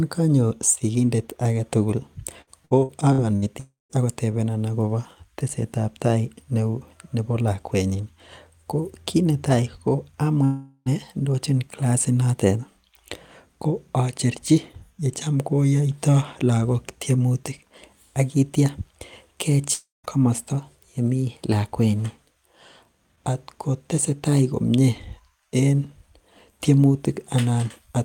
kanyo sigindet agetugul koa kanetindet ih akotebenan akoba tesetabtai neuu nebo lakuet nyin ih ko kit netai koa neandojoni kilasit notet ih ko acherchi yechamkoyaita lagok tiemutik. Akiitya kecheng kamasta nemi lakuet nyin. Akotesetai komie en tiemutik ih , anan